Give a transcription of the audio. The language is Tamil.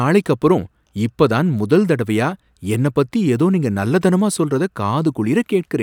நாளைக்கப்புறம் இப்ப தான் முதல் தடவையா என்னை பத்தி ஏதோ நீங்க நல்லதனமா சொல்றத காதுகுளிர கேட்கிறேன்.